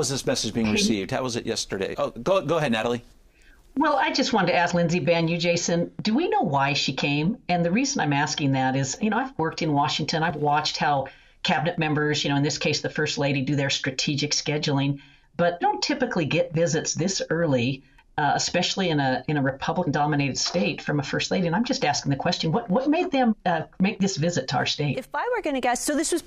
is this message being received? How was it yesterday? Oh, go, go ahead, Natalie. Well, I just wanted to ask Lindsay you, Jason, do we know why she came? And the reason I'm asking that is, you know, I've worked in Washington. I've watched how cabinet members, you know, in this case, the first lady, do their strategic scheduling. But don't typically get visits this early uh, especially in a in a Republican dominated state from a first lady. And I'm just asking the question: what what made them uh, make this visit to our state. If I were going to guess, so this was